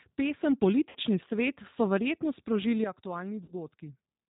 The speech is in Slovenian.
Pesem Politični svet so verjetno sprožili aktualni dogodki.